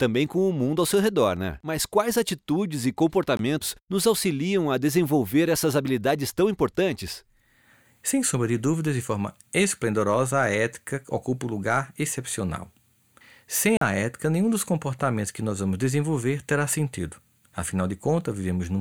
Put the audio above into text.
também com o mundo ao seu redor, né? Mas quais atitudes e comportamentos nos auxiliam a desenvolver essas habilidades tão importantes? Sem sombra de dúvidas, de forma esplendorosa, a ética ocupa um lugar excepcional. Sem a ética, nenhum dos comportamentos que nós vamos desenvolver terá sentido. Afinal de contas, vivemos num